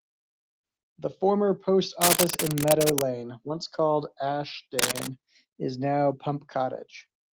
The former post office in Meadow Lane, once called Ashdene, is now Pump Cottage.